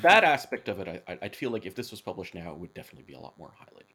that aspect of it, I I feel like if this was published now, it would definitely be a lot more highlighted